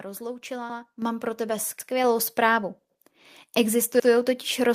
rozloučila, mám pro tebe skvělou zprávu. Existují totiž